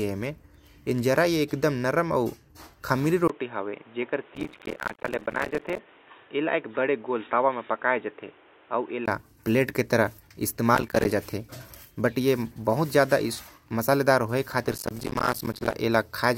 जे हर खमीर के रोटी होथे जेला पलेट जैसा इस्तेमाल करे जाथे।